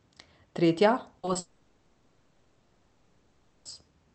Tretja, os